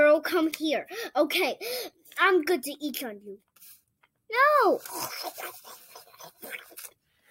Girl, come here. Okay, I'm good to eat on you. No!